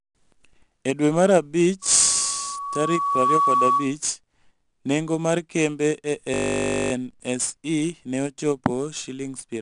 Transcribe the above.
E dwe mar abich 25, nengo mar kembe e NSE ne ochopo Sh40.